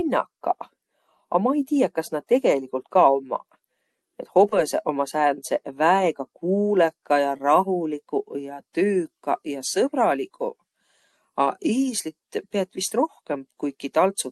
jonnakaq. A ma-i tiiäq, kas nä tegeligult ka ommaq. Hobõsõq ommaq sääntseq väega kuulõkaq ja rahuliguq ja tüükaq ja sõbraliguq. Aq iislit piät vist rohkõmb kuikiq